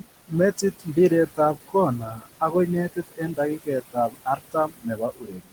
metit mpiretab kona agoi netit en dakiketab 40 nebo ureriet.